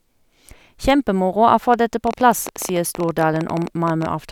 Kjempemoro å få dette på plass, sier Stordalen om Malmö-avtalen.